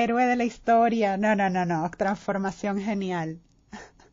héroe de la historia. No, no, no, no, transformación genial.